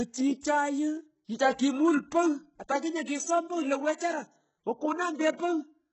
kuchichay chichay kimul pagh atakinya kisom pogh lo wechara okonande pogh